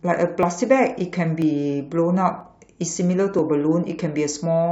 like a plastic bag it can been blown up is similar to a balloon it can be a small